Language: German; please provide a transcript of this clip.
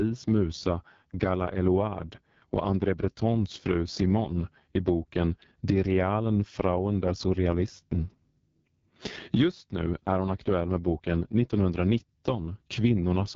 Dalís musa Gala Eloard och André Bretons fru Simone i boken Die realen Frauen der Surrealisten. Just nu är hon aktuell med boken 1919, Kvinnornas